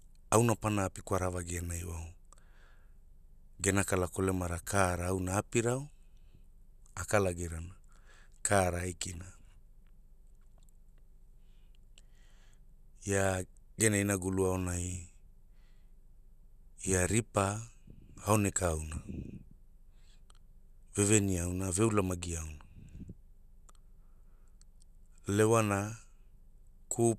Auna pana api kwara vagia naiwao, gena kala kolemara kaara auna a apirao, a kalagirana, kaara aikina, ia, gena inagulu aonai, ia ripa, aokenka auna, ve veni auna ve ulamagi auna, lewana,